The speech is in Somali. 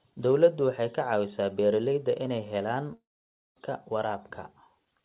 Dawladdu waxay ka caawisaa beeralayda inay helaan qalabka waraabka.